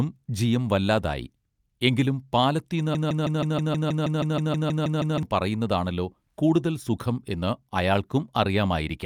G M വല്ലതായീ എങ്കിലും പാലത്തീന്നു പറയുന്നതാണല്ലോ കൂടുതൽ സുഖം എന്നു അയാൾക്കും അറിയാമായിരിക്കാം